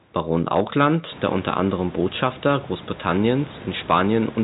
Baron Auckland, der unter anderem Botschafter Großbritanniens in Spanien und